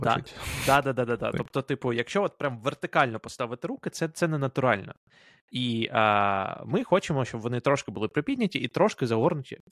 летить. Так, да, да, да, да, Тобто, типу, якщо от прям вертикально поставити руки, це це не натурально. І а, ми хочемо, щоб вони трошки були припідняті і трошки загорнуті